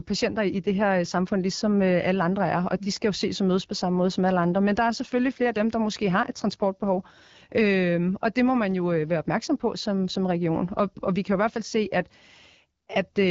patienter i det her øh, samfund, ligesom øh, alle andre er, og de skal jo ses og mødes på samme måde som alle andre. Men der er selvfølgelig flere af dem, der måske har et transportbehov, øhm, og det må man jo øh, være opmærksom på som, som region. Og, og vi kan jo i hvert fald se, at at